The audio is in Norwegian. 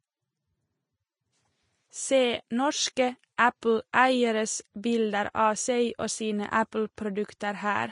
Se norske Apple-eieres bilder av seg og sine Apple-produkter her!